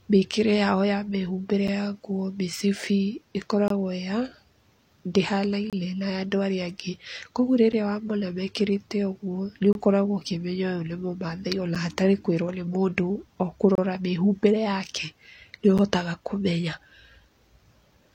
mĩkĩre ya o ya mĩhumbĩre ya nguo, mĩcibi ĩkoragwo ndĩhanaine na ya andũ arĩa angĩ. Kogwo rĩrĩa wa mona mekĩrĩte ũgũo nĩũkoragwo ũkĩmenya ũyũ nĩ mũmathai o na hatarĩ kwĩrwo nĩ mũndũ, o kũrora mĩhumbĩre yake nĩũhotaga kũmenya.